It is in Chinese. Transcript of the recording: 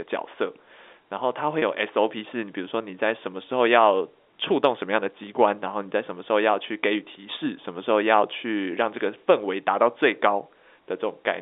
角色。然后它会有 SOP，是你比如说你在什么时候要。触动什么样的机关，然后你在什么时候要去给予提示，什么时候要去让这个氛围达到最高的这种概